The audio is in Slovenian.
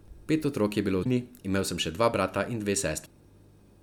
Pet otrok je bilo družini, imel sem še dva brata in dve sestri.